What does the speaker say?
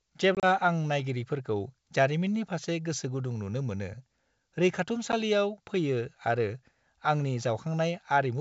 जेब्ला आं नायगिरिफोरखौ जारिमिननि फारसे गोसोगुदुं नुनो मोनो, रैखाथुमसालियाव फैयो आरो आंनि जावखांनाय